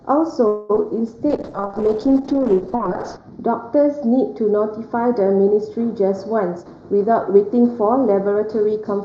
also instead of making two reports doctors need to notify the ministry just once without waiting for laboratory